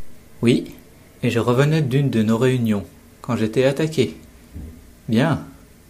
Oui, et je revenais d'une de nos réunions, quand j'ai été attaqué … Bien.